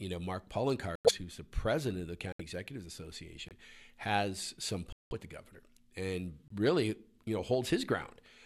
you know Mark Poloncarz, who's the president of the County Executives Association, has some pull with the governor and really you know holds his ground